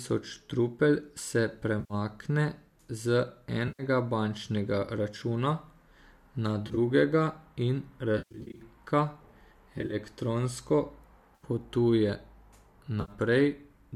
tisoč trupel se premakne z enega bančnega računa na drugega in razlika elektronsko potuje naprej